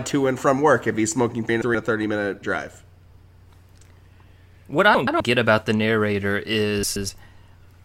to and from work if he's smoking 3 in a 30 minute drive. What I don't get about the narrator is